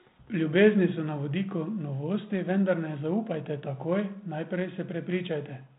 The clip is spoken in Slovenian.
V ljubezni so na vidiku novosti, vendar ne zaupajte takoj, najprej se prepričajte.